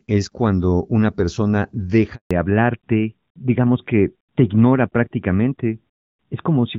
es cuando una persona deja de hablarte, digamos que te ignora prácticamente, es como si